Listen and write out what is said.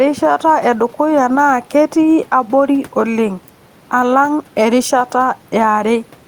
erishata edukuya naa ketii abori oleng alang erishata yare.